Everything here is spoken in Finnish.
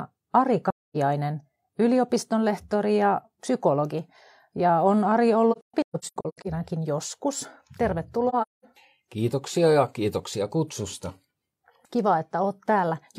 Ari Kaukiainen, yliopiston lehtori ja psykologi. Ja on Ari ollut opintopsykologinakin joskus. Tervetuloa Ari. Kiitoksia ja kiitoksia kutsusta. Kiva, että oot täällä